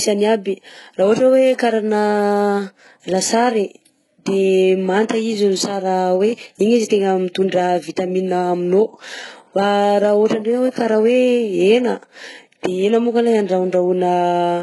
isany aby, raha ohatra hoe karana lasary de manta izy no sara hoe igny izy tegna mitondra vitamine aminao, fa raha ohatra ndreka hoe kara hoe hena de hena moko alay handrahondrahona